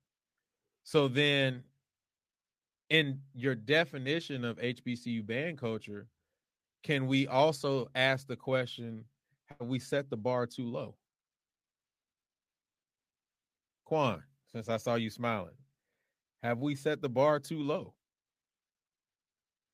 so then in your definition of HBCU band culture, can we also ask the question, have we set the bar too low? Quan, since I saw you smiling, have we set the bar too low?